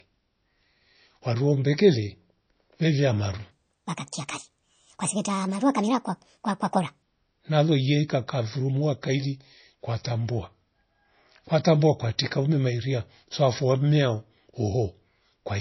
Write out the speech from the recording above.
warua umbekele vevia maru vakakiya kali kwa seketa marua wakamira kwaku- kwakua kora naloye ikakavurumua kaili kwatambua kwatambua kwatika ume mairia swafuwa umyau uho